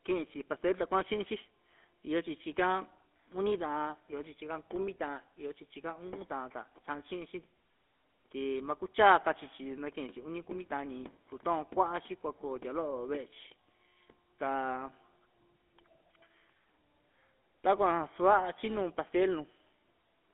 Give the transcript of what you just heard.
kɨꞌɨ‑chi pastel ta kuaꞌan chiꞌin‑chi iyo‑chi chikan uñi taꞌan iyo‑chi chikan kumi taꞌan iyo‑chi chikan uꞌun taꞌan ta chaꞌan chiꞌin‑chi tyi makuchaa kachi‑chi nakiꞌin‑chi uñi kumi taꞌan‑ñi tu takuan kuaꞌa‑chi kuakoo tya loꞌo veꞌe‑chi ta takuan suvaꞌa chinu pastel nuu